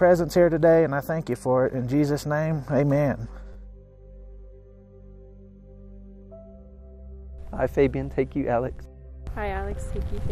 presence here today and I thank you for it. In Jesus' name, amen. Hi, Fabian, take you, Alex. Hi, Alex, take you,